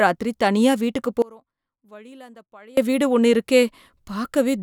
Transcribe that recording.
ராத்திரி தனியா வீட்டுக்கு வீடு ஒன்னு இருக்கே, பாக்கவே